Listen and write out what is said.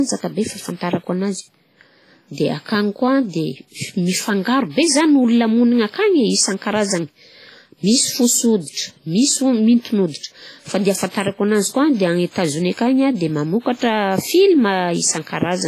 be fahafantarako anazy. De akagny koà de i- mifangaro be zany olona monigna akagny e, isan-karazany: misy fosy hoditra, misy olona mintiny hoditra fa de afantarako ananjy koà de akagny Etazonia akagny a de mamokatra film isan-karazagny